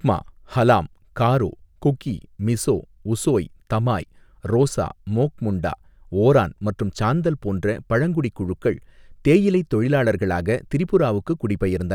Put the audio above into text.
ஹலாம், காரோ, குகி, மிஸோ, உசோய், தமாய், ரோஸா, மோக் முண்டா, ஓரான் மற்றும் சாந்தல் போன்ற பழங்குடி குழுக்கள் தேயிலைத் தொழிலாளர்களாக திரிபுராவுக்கு குடிபெயர்ந்தனர்.